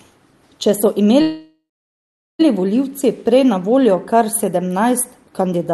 Če so imeli volivci prej na voljo kar sedemnajst